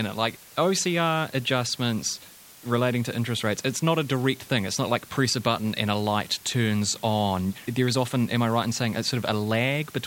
isn't it? Like OCR adjustments relating to interest rates, it's not a direct thing. It's not like press a button and a light turns on. There is often, am I right in saying, it's sort of a lag